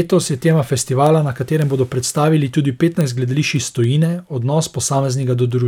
Letos je tema festivala, na katerem bodo predstavili tudi petnajst gledališč iz tujine, odnos posameznika do